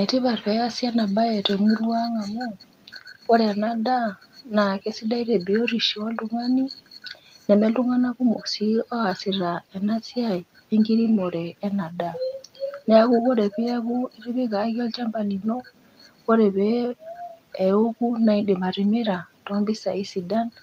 tipat peasi ena siai amu ore ena daa naa kesidai te biotisho toltungani , neme iltunganak kumok si oasita ena siai enkiremore ena daa . Niaku ore piaku itipika iyie olchamba lino ,ore peoku naa indim atimira too mpisai sidan